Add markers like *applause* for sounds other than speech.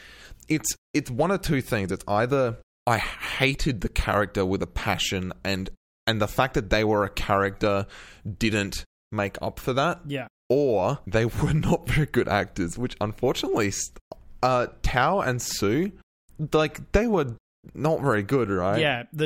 it's it's one of two things. It's either I hated the character with a passion and and the fact that they were a character didn't make up for that. Yeah. Or they *laughs* were not very good actors, which unfortunately uh Thao and Sue like they were not very good, right? Yeah, the